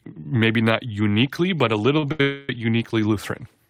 maybe not uniquely, but a little bit uniquely Lutheran.